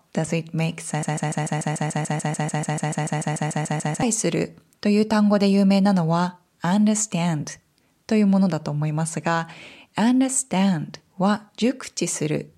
Does it make sense? 解するという単語で有名なのは understand というものだと思いますが、understand は熟知する